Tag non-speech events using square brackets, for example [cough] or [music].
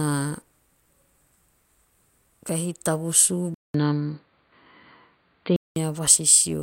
[hesitation] kai tavus ubenam tei mea vasisio.